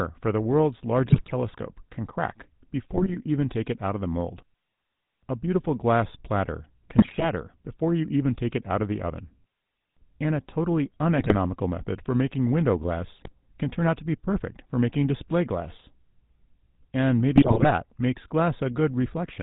for the world's largest telescope can crack before you even take it out of the mold. A beautiful glass platter can shatter before you even take it out of the oven. And a totally uneconomical method for making window glass can turn out to be perfect for making display glass. And maybe all that makes glass a good reflection